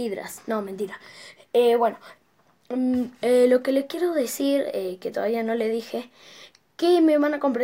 libras. No, mentira. Eh, bueno, mm, eh, lo que le quiero decir, eh, que todavía no le dije, que me van a